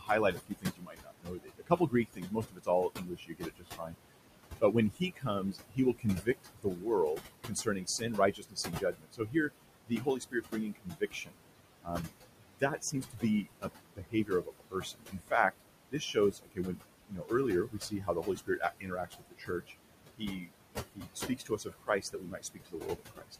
highlight a few things you might not know. A couple Greek things, most of it's all English, you get it just fine. But when he comes, he will convict the world concerning sin, righteousness, and judgment. So here, the Holy Spirit's bringing conviction. Um, that seems to be a behavior of a person. In fact, this shows okay when you know earlier we see how the Holy Spirit uh, interacts with the church. He he speaks to us of Christ that we might speak to the world of Christ.